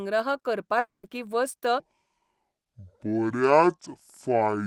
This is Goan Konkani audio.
संग्रह करपासारकी वस्त बऱ्याच